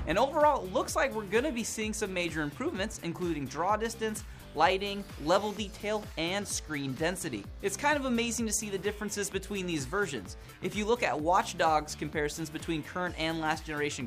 And overall, it looks like we're gonna be seeing some major improvements, including draw distance, lighting, level detail, and screen density. It's kind of amazing to see the differences between these versions. If you look at Watch Dogs comparisons between current and last generation